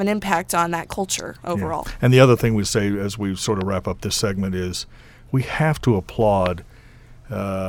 an impact on that culture overall. Yeah. And the other thing we say as we sort of wrap up this segment is we have to applaud. Uh,